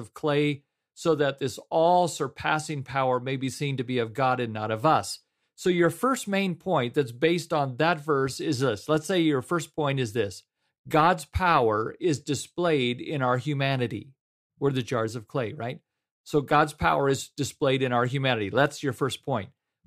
of clay so that this all surpassing power may be seen to be of God and not of us. So, your first main point that's based on that verse is this. Let's say your first point is this God's power is displayed in our humanity. We're the jars of clay, right? So, God's power is displayed in our humanity. That's your first point.